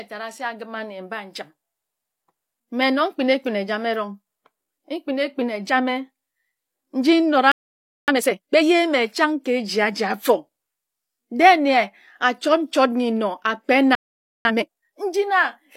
etad se agima anne mba njim mme nong mkpina ekpin ejama erong mpin ekpin ejame nji nnora nne se kpe eje mme chang ka eji aji afor de nne achord nchord nyi nnor akpe na mme njina